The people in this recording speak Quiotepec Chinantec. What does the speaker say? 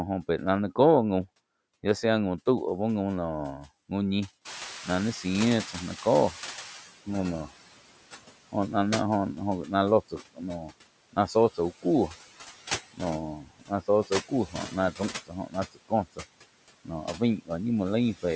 óh pé náh ni cóh jaum ya sea jaum tau aú jaum noh, jaum ñih nah naí zíih tsáh ní cóh jó noh náh jóh jóh ji náh ló tsáh noh náh zóh tsá úh kuh noh náh zóh tsá úh kú góh náh raum tsá joh náh tsá có tsá áh bain có ñi muo lain féh